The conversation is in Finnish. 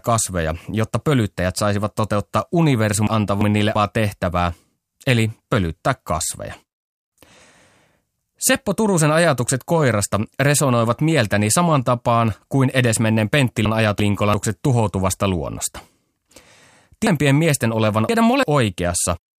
kasveja, jotta pölyttäjät saisivat toteuttaa universumin niille antavaa tehtävää, eli pölyttää kasveja. Seppo Turusen ajatukset koirasta resonoivat mieltäni saman tapaan kuin edesmenneen Pentti Linkolan ajatukset tuhoutuvasta luonnosta – Tiedän molempien miesten olevan oikeassa,